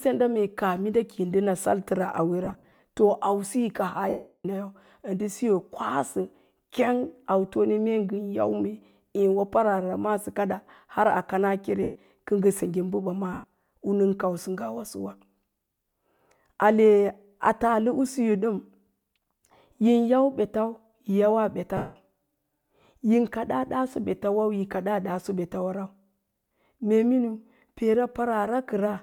senta minda kaah ki yi ngə na saltəra auwera ansiyi ka haa nayáu a ndə siyo kwasə keng autone me ngə yau mee paraara maa mee sə kadə har a kanaa kere kə ngə sengge bəɓamaa u nən kausə ngawasoɓa ale a taalə usuyo ɗam yin yau ɓetau, yi yawaa ɓeta yin kadaa ɗaaso ɓeawau, yi kaɗaa ɗaasa ɓetswarau, mee miniu peera paraara kəra